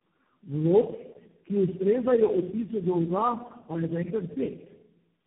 Vlog, ki ustrezajo odpisu dolga pa je zaenkrat pet.